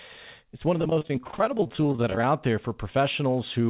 It's one of the most incredible tools that are out there for professionals who